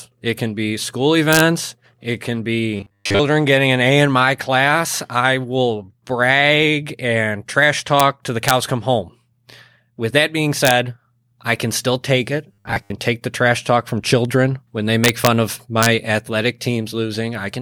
it can be school events, it can be children getting an A in my class. I will brag and trash talk to the cows come home. With that being said, I can still take it. I can take the trash talk from children when they make fun of my athletic teams losing. I can